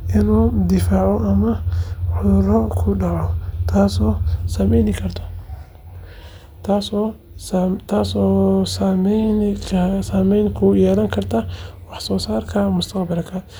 inuu daciifo ama cudurro ku dhaco, taasoo saameyn ku yeelan karta wax soo saarka mustaqbalka.